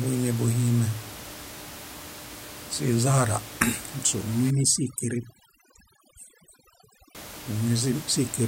mombuinibuhimee. Sizara sónumuinisikeren. Numuzim síkeren